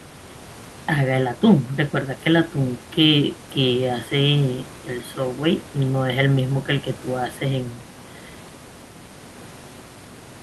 haga el atún. Recuerda que el atún que, que hace el Subway no es el mismo que el que tú haces en...